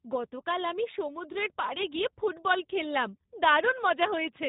গতকাল আমি সমুদ্রের পাড়ে গিয়ে ফুটবল খেললাম। দারুণ মজা হয়েছে।